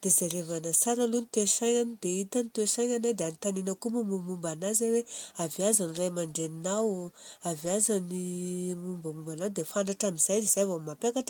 dia jerevana tsara aloha ny toe-tsaignany. Dia hita ny toe-tsaignany dia agnontaniana koa ny mombamomba anazy hoe avy aiza ny ray aman-dreninao, avy aiza ny mombamomba anao dia fantatra amizay izy dia mampiakatra